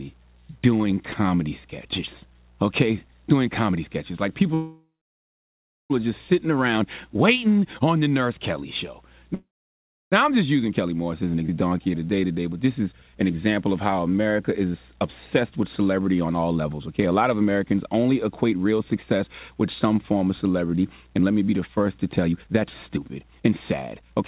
doing comedy sketches, okay? Doing comedy sketches. Like people are just sitting around waiting on the Nurse Kelly show. Now I'm just using Kelly Morris as an example donkey of the day today, but this is an example of how America is obsessed with celebrity on all levels. Okay, a lot of Americans only equate real success with some form of celebrity, and let me be the first to tell you that's stupid and sad. Okay,